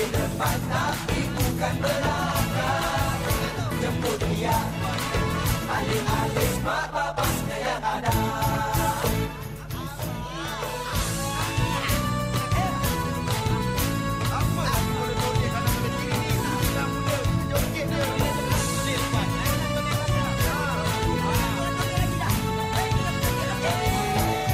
depan tapi bukan belakang Jemput jemput dia Alih-alih